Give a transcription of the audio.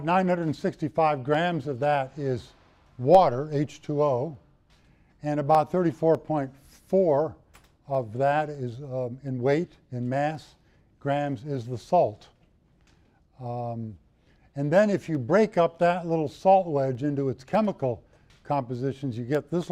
965 grams of that is water, H2O, and about 34.4 of that is um, in weight, in mass, grams is the salt. Um, and then if you break up that little salt wedge into its chemical compositions, you get this